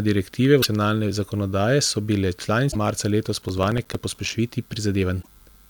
direktive nacionalne zakonodaje so bile članice marca letos pozvane k pospešitvi prizadevanj.